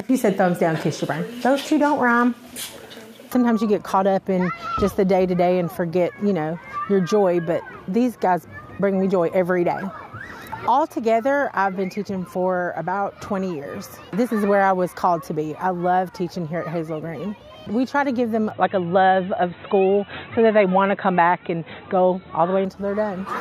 if you said thumbs down, kiss your brain. Those two don't rhyme. Sometimes you get caught up in just the day to day and forget, you know, your joy, but these guys bring me joy every day. Altogether, I've been teaching for about 20 years. This is where I was called to be. I love teaching here at Hazel Green. We try to give them like a love of school so that they want to come back and go all the way until they're done.